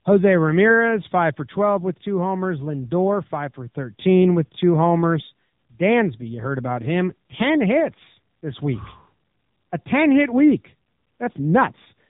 Jose Ramirez, five for 12 with two homers. Lindor, five for 13 with two homers. Dansby, you heard about him, 10 hits this week. A 10 hit week. That's nuts.